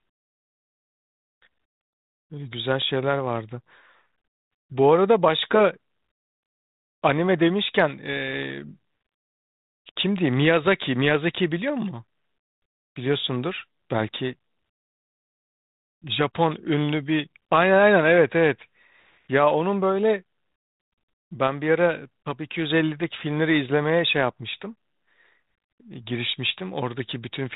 Böyle güzel şeyler vardı. Bu arada başka anime demişken ee, kim diyeyim Miyazaki. Miyazaki biliyor musun? Biliyorsundur. Belki Japon ünlü bir aynen aynen evet evet. Ya onun böyle ben bir ara Top 250'deki filmleri izlemeye şey yapmıştım. girişmiştim. Oradaki bütün